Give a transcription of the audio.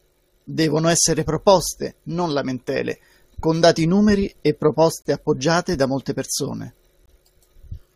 Devono essere proposte, non lamentele, con dati numeri e proposte appoggiate da molte persone!